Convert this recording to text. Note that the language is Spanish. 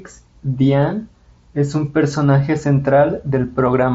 Diane es un personaje central del programa.